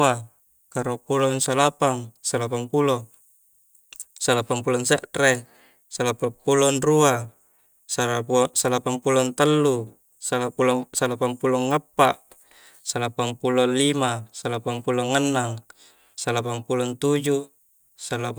karua pulo salapang, salapang pulo, salapang pulo sekre, salapang pulo rua, salapang pulo tallu, salapang pulo appa, salapang pulo lima, salapang pulo annang, salapang pulo tuju, salapang